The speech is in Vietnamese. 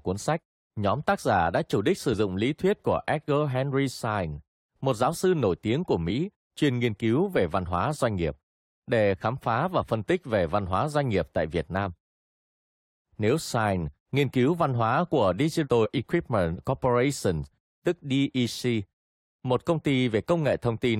cuốn sách, nhóm tác giả đã chủ đích sử dụng lý thuyết của Edgar Henry Sain, một giáo sư nổi tiếng của Mỹ chuyên nghiên cứu về văn hóa doanh nghiệp, để khám phá và phân tích về văn hóa doanh nghiệp tại Việt Nam. Nếu Sain nghiên cứu văn hóa của Digital Equipment Corporation, tức DEC, một công ty về công nghệ thông tin